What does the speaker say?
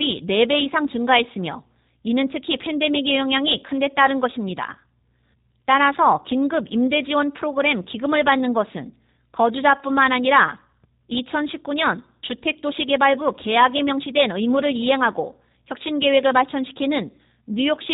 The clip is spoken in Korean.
4배 이상 증가했으며 이는 특히 팬데믹의 영향이 큰데 따른 것입니다. 따라서 긴급 임대 지원 프로그램 기금을 받는 것은 거주자뿐만 아니라 2019년 주택도시개발부 계약에 명시된 의무를 이행하고 혁신계획을 발전시키는 뉴욕시